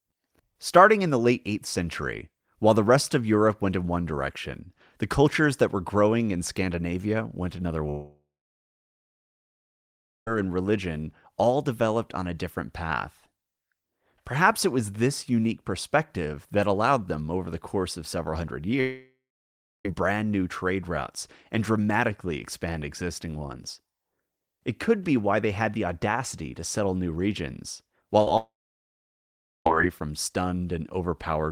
Starting in the late 8th century, while the rest of Europe went in one direction, the cultures that were growing in Scandinavia went another and religion all developed on a different path, Perhaps it was this unique perspective that allowed them, over the course of several hundred years, brand new trade routes and dramatically expand existing ones. It could be why they had the audacity to settle new regions, while also territory from stunned and overpowered